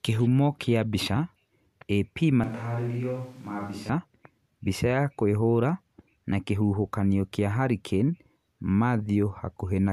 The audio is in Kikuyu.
Kihumo kia bicha, AP mataririo ma mbica, mbica ya kuĩhura na kĩhuhũkanio kĩa Hurricane Mathew hakuhĩ na